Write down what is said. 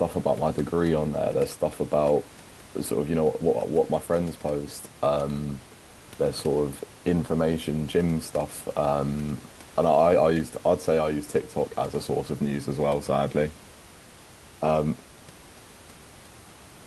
stuff about my degree on there. There's stuff about sort of you know what what my friends post. Um, there's sort of information, gym stuff. Um, and I I used I'd say I use TikTok as a source of news as well, sadly. Um,